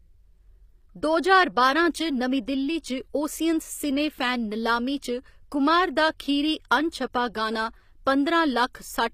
दो ज्हार बारां च नमीं दिल्ली च ओसियन्स सिनेफैन नलामी च कुमार दा खीरी अनछपा गाना पंदरां लक्ख सट्ठ